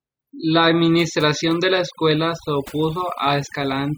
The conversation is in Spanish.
La administración de la escuela se opuso a Escalante